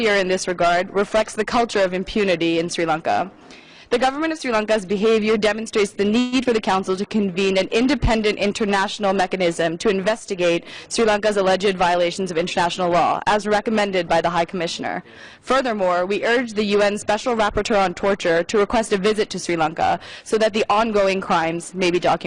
in this regard reflects the culture of impunity in Sri Lanka. The government of Sri Lanka's behavior demonstrates the need for the Council to convene an independent international mechanism to investigate Sri Lanka's alleged violations of international law, as recommended by the High Commissioner. Furthermore, we urge the UN Special Rapporteur on Torture to request a visit to Sri Lanka so that the ongoing crimes may be